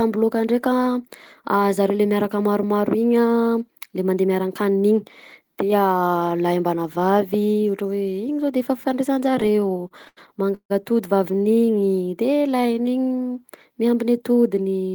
samby laoka nndreka a zareo le miaraka maromaro iny a le mandeha miarankanina iny a de lahy mbana vavy ohatra hoe iny zao de efa fifandraisanjareo mangatody vaviny iny de lahiny iny miambiny atodiny